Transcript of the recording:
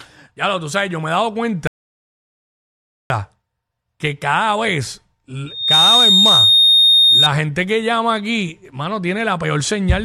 Ya lo, tú sabes, yo me he dado cuenta que cada vez, cada vez más, la gente que llama aquí, mano, tiene la peor señal